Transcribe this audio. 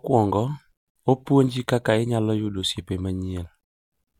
Mokwongo, opuonji kaka inyalo yudo osiepe manyien.